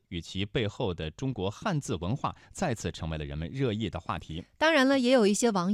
与其背后的中国汉字文化再次成为了人们热议的话题。当然了，也有一些网